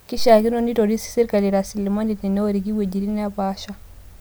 Keishakino nitoris sirkali rasilimali teneoriki wuejitin naapasha